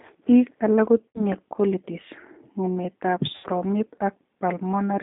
Biik alak kotinye colitis, ng'emetab soromiet ak pulmonary